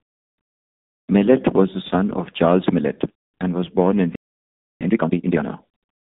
Mellette was the son of Charles Mellette and was born in Henry County, Indiana.